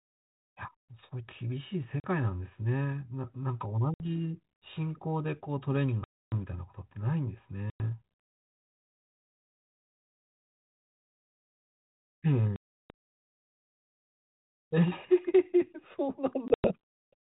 いやそういう厳しい世界なんですね。な、なんか同じ進行でこうトレーニングがみたいなことってないんですね。えええ、そうなんだ。